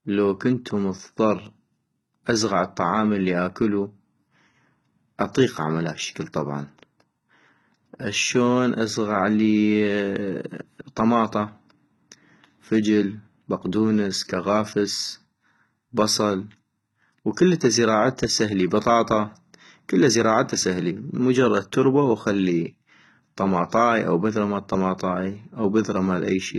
لو كنتو مضطر ازغع الطعام الي اكلو ، اطيق اعمل هشكل طبعا، اشون ازغعلي طماطة، فجل، بقدونس ،كغافس ، بصل، وكلتا زراعتا سهلي، بطاطا، كلا زراعتا سهلي مجرد تربة واخلي طماطاي أو بذرة مال طماطاي أو بذرة مال أي شي